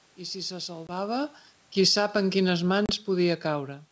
i si se salvava, qui sap en quines mans podia caure!